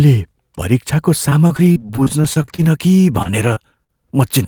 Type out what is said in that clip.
परीक्षाको सामग्री बुझ्न सक्दिन कि भनेर म